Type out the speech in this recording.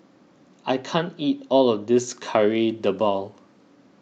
I can't eat all of this Kari Debal